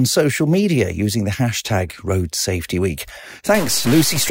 social media using the hashtag Road Safety Week. Thanks, Lucy